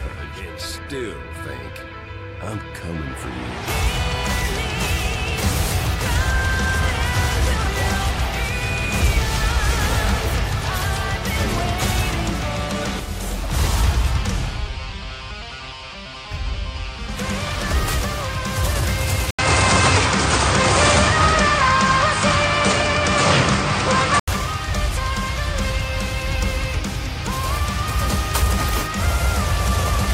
Judge, and still think, I'm coming for you.